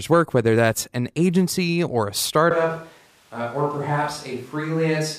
work, whether that's an agency or a startup uh, or perhaps a freelance,